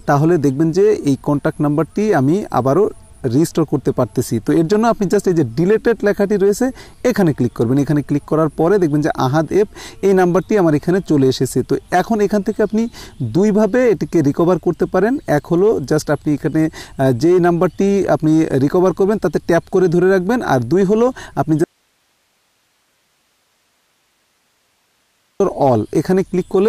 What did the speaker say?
তাহলে দেখবেন যে এই কন্ট্যাক্ট নাম্বারটি আমি আবারও রিস্টোর করতে পারতেছি তো এর জন্য আপনি জাস্ট এই যে ডিলেটেড লেখাটি রয়েছে এখানে ক্লিক করবেন এখানে ক্লিক করার পরে দেখবেন যে আহাদ অ্যাপ এই নাম্বারটি আমার এখানে চলে এসেছে তো এখন এখান থেকে আপনি দুইভাবে এটিকে রিকভার করতে পারেন এক হলো জাস্ট আপনি এখানে যে নাম্বারটি আপনি রিকভার করবেন তাতে ট্যাপ করে ধরে রাখবেন আর দুই হলো আপনি অল এখানে ক্লিক করলে